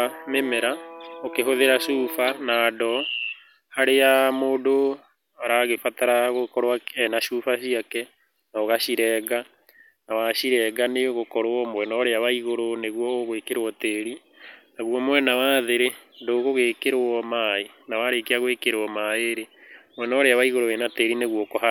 mĩmera ũkĩhũthĩra cuba na ndoo, harĩa mũndũ aragĩbatara gũkorwo ena cuba ciake, ũgacirenga na wacirenga nĩ ũgũkorwo mwena ũrĩa wa igũrũ nĩguo ũgũĩkirwo tĩri, naguo mwena wa thĩ-rĩ ndũgũgĩkĩrwo maaĩ, na warĩkĩa gũĩkĩrwo maaĩ-rĩ mwena ũrĩa wa igũrũ wĩna tĩri nĩguo